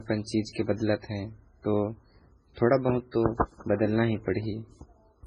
बदलथ है तो कैसे करबे।